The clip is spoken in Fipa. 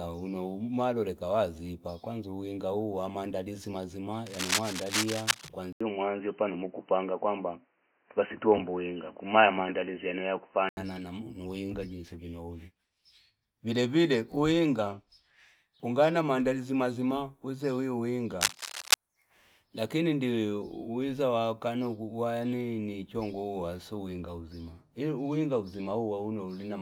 uno, malo reka wazi ipa. Kwanza uwinga uwa mandalizi mazima, yanu mandalia, kwanzi umuanzio panu mukupanga, kwamba tukasituombu uwinga, kumaya mandalizi yanu yakufana na uwinga jisibino uli. Bidebide, uwinga, ungana mandalizi mazima, huze uwinga. Lakini ndiri, huze wakanu, uwa ani nichongo uwa, so uwinga uzima. Uwinga uzima uwa, uno, uli na